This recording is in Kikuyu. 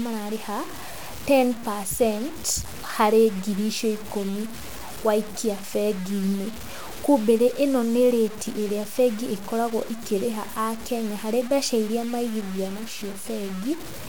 mararĩha ten percent harĩ ngiri icio ikũmi waikia bengi-inĩ, kumbĩ ĩno nĩ rate ĩrĩa bengi ikoragwo ikĩrĩha akenya harĩ mbeca iria maigithia nacio bengi.